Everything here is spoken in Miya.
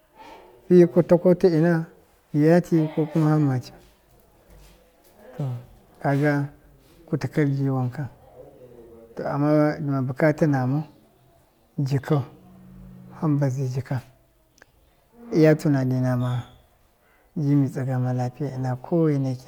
fi ta ko ta ko ta ina fiya ti, kokuma fama tyu, kaga kutɨ ka ji wanka, to ama dɨma bɨka ta namau, jikau, hamba zai jika, iya tinani mama ji mi tsɨgma lapiya ɨna ko weneki,